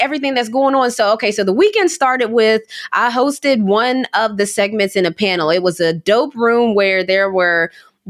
everything that's going on. So, okay, so the weekend started with I hosted one of the segments in a panel. It was a dope room where there were